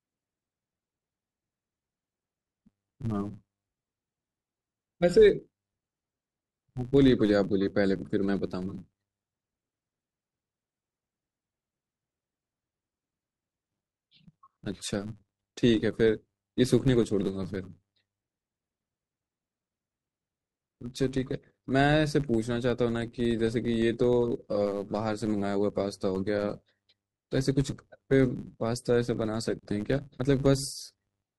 हाँ वैसे हाँ, बोलिए बोलिए आप बोलिए पहले फिर मैं बताऊंगा अच्छा ठीक है फिर ये सूखने को छोड़ दूंगा फिर अच्छा ठीक है मैं इसे पूछना चाहता हूँ ना कि जैसे कि ये तो अ, बाहर से मंगाया हुआ पास्ता हो गया तो ऐसे कुछ घर पे पास्ता ऐसे बना सकते हैं क्या मतलब बस